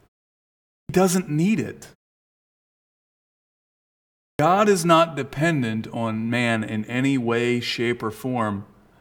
doesn't need it. God is not dependent on man in any way, shape, or form.